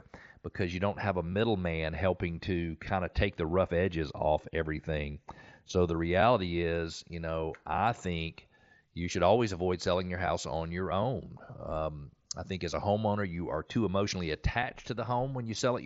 because you don't have a middleman helping to kind of take the rough edges off everything. So the reality is, you know, I think you should always avoid selling your house on your own. Um, I think as a homeowner, you are too emotionally attached to the home when you sell it